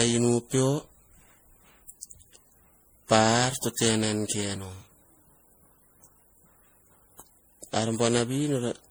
tana kave peo pah taba to tena pah geno.